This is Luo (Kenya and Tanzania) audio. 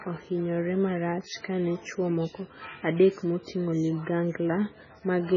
ohinyore marach kane chwo moko adek moting'o ligangla mager